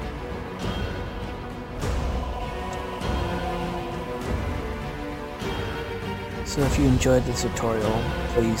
So if you enjoyed this tutorial, please